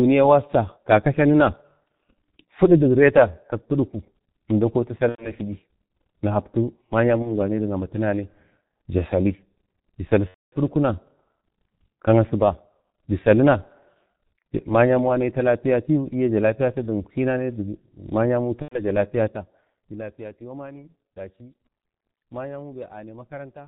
duniya wassa kaka tlanuna fudu duk reta kak pudku əmda kotu sallan tli'yi na kapti ma'yamon ngwanai dik amatinanai ja salli jin Sallah pudkuna kan Asuba jin Sallah na ma'yamau anayi talapiyatiyu niyi ja lapiya dik uktlinanai dik amatinanai, ma'yamau ja lapiyata ji lapiyatu yau mani dachi ma'yaumau bai ane makaranta